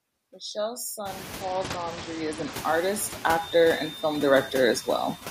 Michel's son Paul Gondry is an artist, actor, and film director as well.